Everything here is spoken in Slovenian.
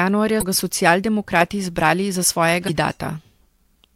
januarja ga socialdemokrati izbrali za svojega kandidata.